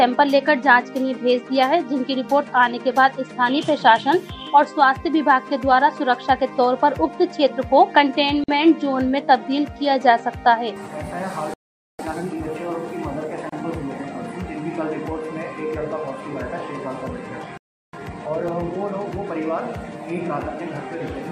sample लेकर जांच के लिए भेज दिया है जिनकी रिपोर्ट आने के बाद स्थानीय प्रशासन और स्वास्थ्य विभाग के द्वारा सुरक्षा के तौर पर उक्त क्षेत्र को कंटेनमेंट जोन में तब्दील किया जा सकता है रिपोर्ट में एक लड़का पॉजिटिव आया था छह साल का बच्चा और वो लोग वो परिवार एक रात अपने घर पर रहते